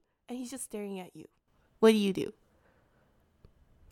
and he's just staring at you. What do you do?